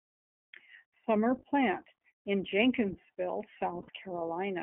Summer plant in Jenkinsville, South Carolina.